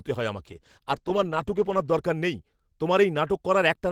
চলতে হয় আমাকে, আর তোমার নাটুকেপনার দরকার নেই। তোমার এই নাটক করার একটানা